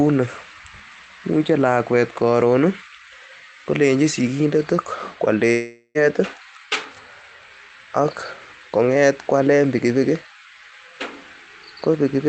ni: imuche lakwet koron kolenchi sigindet koaldechi mbaret ak kong'et koalen pikipikit ko pikipikit